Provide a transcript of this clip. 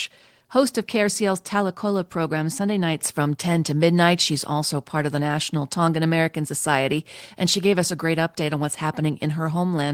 host of KRCL's Talakola program, Sunday nights from 10 to midnight. She's also part of the National Tongan American Society, and she gave us a great update on what's happening in her homeland